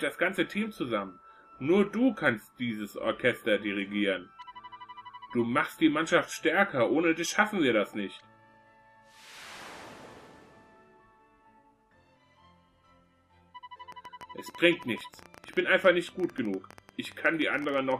das ganze Team zusammen. Nur du kannst dieses Orchester dirigieren. Du machst die Mannschaft stärker, ohne dich schaffen wir das nicht. Es bringt nichts. Ich bin einfach nicht gut genug. Ich kann die anderen noch